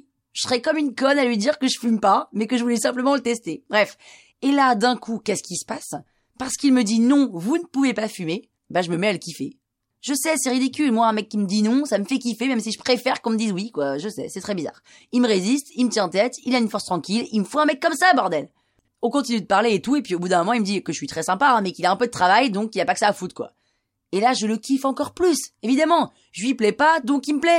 je serais comme une conne à lui dire que je fume pas, mais que je voulais simplement le tester. Bref. Et là, d'un coup, qu'est-ce qui se passe Parce qu'il me dit non, vous ne pouvez pas fumer, bah je me mets à le kiffer. Je sais, c'est ridicule. Moi, un mec qui me dit non, ça me fait kiffer, même si je préfère qu'on me dise oui, quoi. Je sais, c'est très bizarre. Il me résiste, il me tient tête, il a une force tranquille, il me faut un mec comme ça, bordel. On continue de parler et tout, et puis au bout d'un moment, il me dit que je suis très sympa, hein, mais qu'il a un peu de travail, donc il a pas que ça à foutre, quoi. Et là, je le kiffe encore plus, évidemment. Je lui plais pas, donc il me plaît.